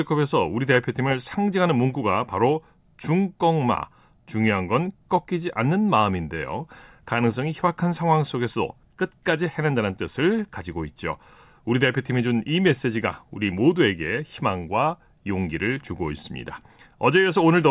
월드컵에서 우리 대표팀을 상징하는 문구가 바로 중꺾마, 중요한 건 꺾이지 않는 마음인데요. 가능성이 희박한 상황 속에서도 끝까지 해낸다는 뜻을 가지고 있죠. 우리 대표팀이 준 이 메시지가 우리 모두에게 희망과 용기를 주고 있습니다. 어제에서 오늘도